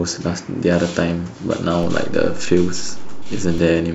last the other time but now like the sales isn't there anymore